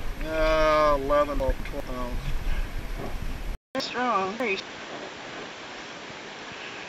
11, 12 pounds. Very strong.